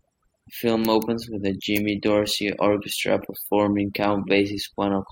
The film opens with the Jimmy Dorsey orchestra performing Count Basie's "One